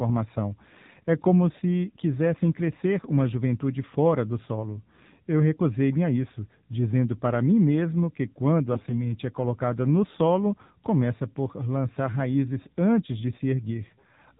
informação. É como se quisessem crescer uma juventude fora do solo. Eu recusei-me a isso, dizendo para mim mesmo que quando a semente é colocada no solo, começa por lançar raízes antes de se erguer